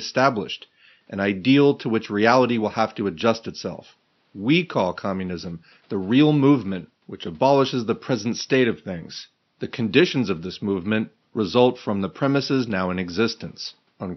established, an ideal to which reality will have to adjust itself. We call communism the real movement which abolishes the present state of things the conditions of this movement result from the premises now in existence.